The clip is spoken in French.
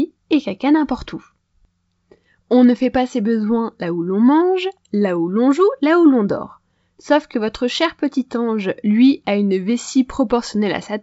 et caca n'importe où. On ne fait pas ses besoins là où l'on mange, là où l'on joue, là où l'on dort. Sauf que votre cher petit ange, lui, a une vessie proportionnelle à sa